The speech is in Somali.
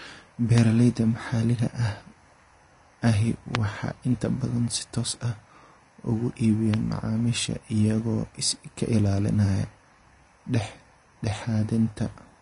Beeralayda maxalliga ahi waxay inta badan si toos ah uga iibiyaan macaamiisha, iyagoo iska ilaalinaya dhexdhexaadinta.